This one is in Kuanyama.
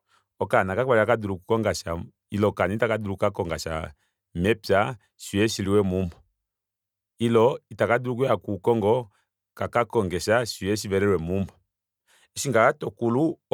okaana kakwali haka dulu okukongasha ile okaana ita kadulu okakongasha mepya shuuye shiliwe meumbo ile itaka dulu okuya koukongo ka kakongesha shuuye shivelelwe meumbo eshingaho tokulu